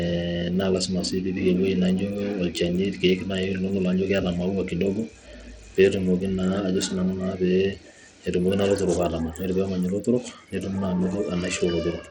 naa lazima sii pee ipik olchani ikeek niyiolo ajo keeta imaua kidogo peetumoki naa ajo naa sii nanu ilotorok aatamany. Ore pee emany ilotorok, netumi naa anono enaishi oo lotorok,